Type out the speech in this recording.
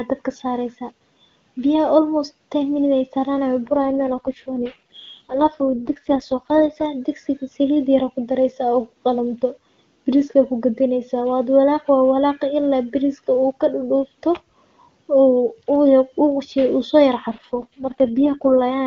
dabka sareysaah biyaha [almost ay sarnanayin way burayin alafu digsi aa soqadeysaah digsigi salid yar aa kudareysaah bariska ad kugadineysaah , wad walaqi wad walaqi ila bariska uu kadudubto uu uso yar carfo marka biyaha kululadan